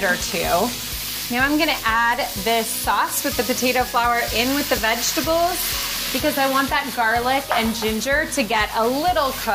or two. Now I'm gonna add this sauce with the potato flour in with the vegetables because I want that garlic and ginger to get a little